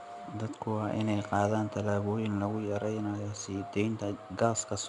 Dadku waa inay qaadaan tallaabooyin lagu yareynayo sii deynta gaaska